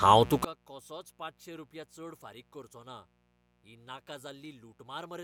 हांव तुका कसोच पाचशे रुपया चड फारीक करचों ना. ही नाका जाल्ली लुटमार मरे